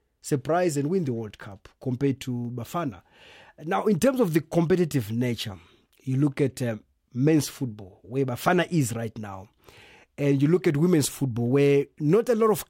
surprise and win the World Cup compared to Bafana. Now, in terms of the competitive nature, you look at uh, men's football, where Bafana is right now, and you look at women's football, where not a lot of